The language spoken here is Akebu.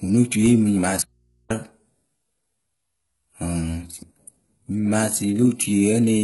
Mǝŋ no otuiye mɨ nyimaasɩ ǝŋ, nyimaasɩ lo tui wǝ́ ŋ née